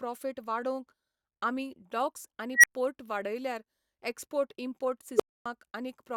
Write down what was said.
profit वाडोवंक आमी docks आनी पोर्ट वाडयल्यार एक्सपोर्ट इम्पोर्ट सिस्टमाक आनीक